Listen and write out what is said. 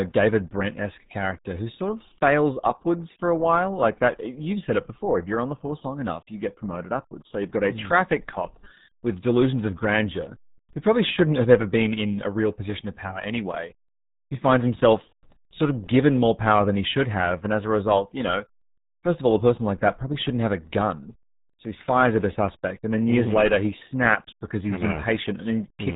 David Brent esque character who sort of fails upwards for a while. Like that, you've said it before. If you're on the force long enough, you get promoted upwards. So you've got a mm. traffic cop with delusions of grandeur who probably shouldn't have ever been in a real position of power anyway, who finds himself sort of given more power than he should have. And as a result, you know, first of all, a person like that probably shouldn't have a gun. So he fires at a suspect, and then years mm. later he snaps because he's uh-huh. impatient and he kicks